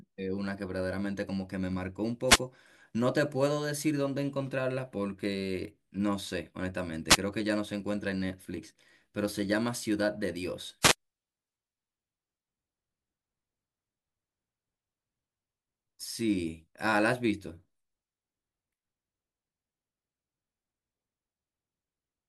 una que verdaderamente como que me marcó un poco. No te puedo decir dónde encontrarla porque no sé, honestamente, creo que ya no se encuentra en Netflix, pero se llama Ciudad de Dios. Sí, ah, ¿la has visto?